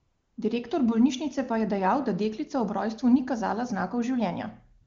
Direktor bolnišnice pa je dejal, da deklica ob rojstvu ni kazala znakov življenja.